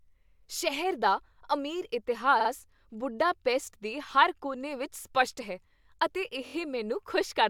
ਸ਼ਹਿਰ ਦਾ ਅਮੀਰ ਇਤਿਹਾਸ ਬੁਡਾਪੇਸਟ ਦੇ ਹਰ ਕੋਨੇ ਵਿੱਚ ਸਪੱਸ਼ਟ ਹੈ, ਅਤੇ ਇਹ ਮੈਨੂੰ ਖੁਸ਼